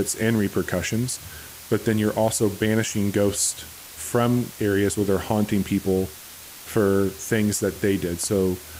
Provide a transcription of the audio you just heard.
and repercussions. But then you're also banishing ghosts from areas where they're haunting people for things that they did. So